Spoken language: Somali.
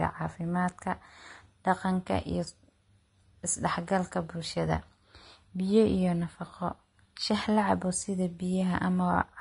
cafimadka, dhaqanka iyo isdhexgalka bulshada biyo iyo nafaqo shax lacabo sida biyaha ama